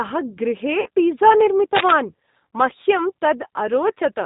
सः गृहे पिज़्ज़ा निर्मितवान्, मह्यं तद् अरोचत।